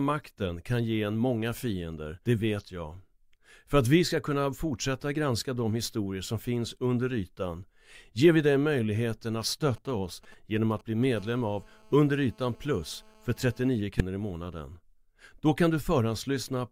makten kan ge en många fiender, det vet jag. För att vi ska kunna fortsätta granska de historier som finns under ytan ger vi dig möjligheten att stötta oss genom att bli medlem av Under ytan plus för 39 kronor i månaden. Då kan du förhandslyssna